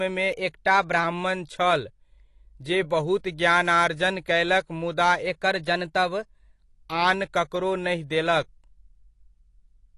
एकटा ब्राह्मण छल जे बहुत ज्ञानार्जन कयलक मुदा एकर जनतब आन ककरो नहि देलक।